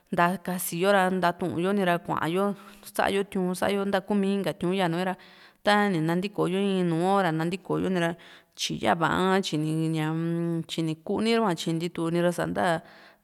takasio ra tatuñioa ra kuayo sa'ayo tiñu, sa'ayo takuu mi inka tiñu yio nu'uo ra tani natikoyo i'i nuu hora tatikoyoa ra chiyavaa chiniya chini kuniua chini tuya ra santaa